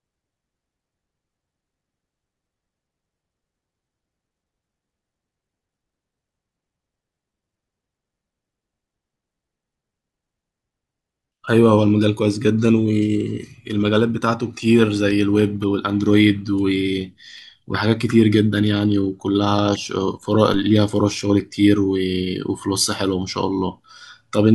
أيوه هو المجال كويس جدا والمجالات بتاعته كتير زي الويب والأندرويد و... وحاجات كتير جدا يعني وكلها ش... فرق ليها فرص شغل كتير و... وفلوس حلوة ما شاء الله طب